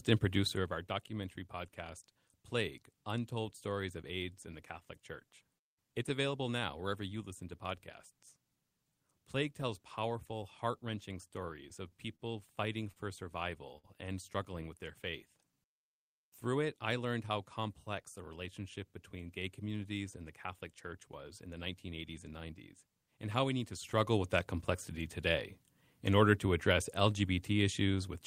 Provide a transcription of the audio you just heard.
and producer of our documentary podcast, Plague Untold Stories of AIDS in the Catholic Church. It's available now wherever you listen to podcasts. Plague tells powerful, heart wrenching stories of people fighting for survival and struggling with their faith. Through it, I learned how complex the relationship between gay communities and the Catholic Church was in the 1980s and 90s, and how we need to struggle with that complexity today in order to address LGBT issues with